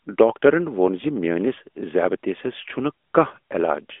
ڈاکٹرن ووٚن مےٚ ذیابطیسس چھٗنہٕ کانٛہہ علاج۔